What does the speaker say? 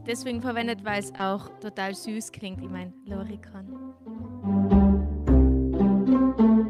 deswegen verwendet, weil es auch total süß klingt. wie mein Loricon.